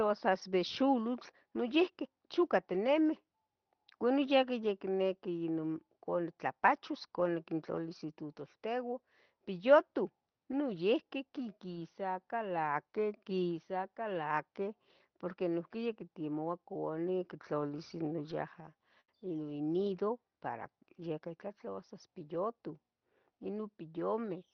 bexulotl noyiqui chocatinimeh non ya quinique cuali tlapachos o cuali quintlalis itotultiba piyutu noyiqui quiquisah calaquih quisah calaquih porqui noiqui ictemoua canih quitlalis noyaha inido para yac tlatlasas piyutu inon piyomeh